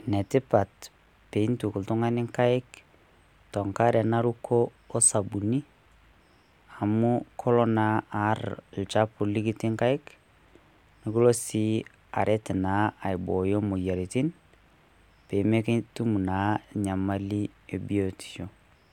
Ene tipat pee entuk oltung'ani enkaik te nk'are naruku osabuni amu kelo naa Ina aar olchafu likitii enkaik, nekilo sii aret aibooyo imoyiaritin peemitum naa enyamali ebiotisho.